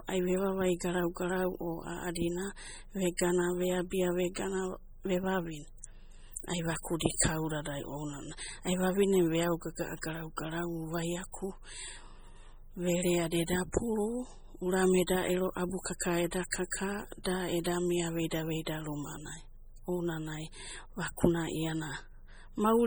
eveabia vegara vevavine ai vakuda ikaudadai ounana, ai vavinena ve ao gaga'a garau'garau, vaiaku vereada eda puru, urameda ero ai abukaka eda kaka, da eda mia veida veida rumanai ounanai vakuna iana maurina